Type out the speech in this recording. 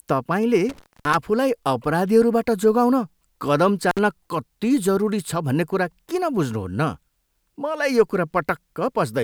तपाईँले आफूलाई अपराधीहरूबाट जोगाउन कदम चाल्न कति जरुरी छ भन्ने कुरा किन बुझ्नुहुन्न? मलाई यो कुरा पटक्क पच्दैन।